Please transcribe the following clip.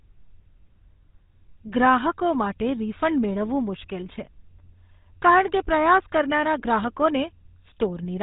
ગ્રાહકો માટે રિફંડ મેળવવું મુશ્કેલ છે કારણ કે પ્રયાસ કરનારા ગ્રાહકોને સ્ટોર